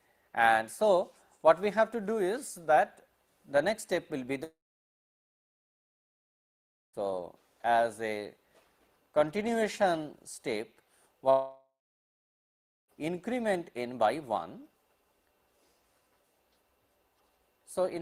And so, what we have to do is that the next step will be the so, as a continuation step what increment n by 1. So, in